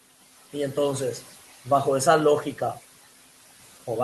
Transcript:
Y entonces, bajo esa lógica, o